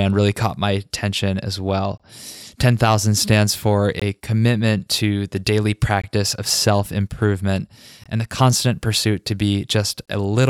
really caught my attention as well. 10,000 stands for a commitment to the daily practice of self improvement and the constant pursuit to be just a little